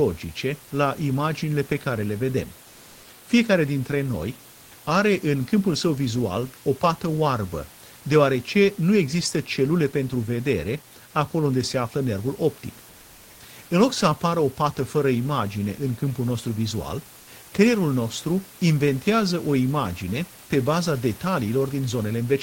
logice la imaginile pe care le vedem. Fiecare dintre noi are în câmpul său vizual o pată oarbă, deoarece nu există celule pentru vedere acolo unde se află nervul optic. În loc să apară o pată fără imagine în câmpul nostru vizual, creierul nostru inventează o imagine pe baza detaliilor din zonele